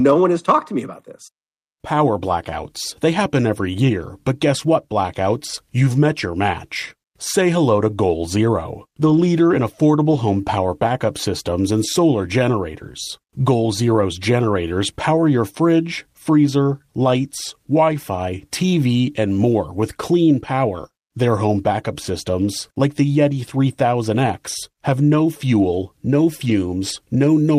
no one has talked to me about this. Power blackouts. They happen every year, but guess what, blackouts? You've met your match. Say hello to Goal Zero, the leader in affordable home power backup systems and solar generators. Goal Zero's generators power your fridge, freezer, lights, Wi Fi, TV, and more with clean power. Their home backup systems, like the Yeti 3000X, have no fuel, no fumes, no